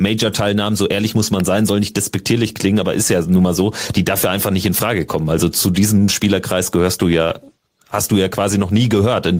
Major-Teilnahmen, so ehrlich muss man sein, soll nicht despektierlich klingen, aber ist ja nun mal so, die dafür einfach nicht in Frage kommen. Also zu diesem Spielerkreis gehörst du ja, hast du ja quasi noch nie gehört in